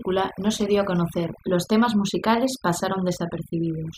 película no se dio a conocer, los temas musicales pasaron desapercibidos.